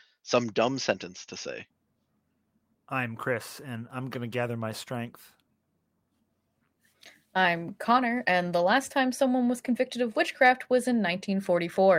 Some dumb sentence to say. I'm Chris, and I'm going to gather my strength. I'm Connor, and the last time someone was convicted of witchcraft was in 1944.